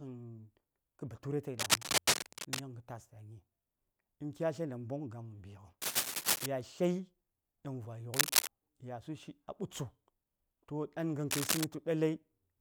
kə bature tayi ɗa huŋ nə nyighən ghə tas tətaya nyi kya tlya tən namboŋ ga:m wo mbighə ya tlyai ɗaŋ vwa yukghəi ya sushi a ɓutsu toh ɗan ghən kə yisəŋyi tu lalai